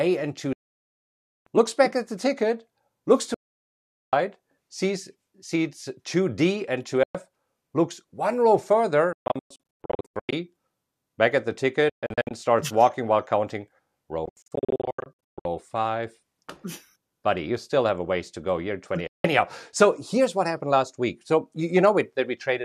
and 2C, looks back at the ticket, looks to side, sees seats 2D and 2F, looks one row further, mumbles row 3, back at the ticket, and then starts walking while counting row 4, row 5 buddy, you still have a ways to go. You're 28. Anyhow, so here's what happened last week. So you, you know it, that we traded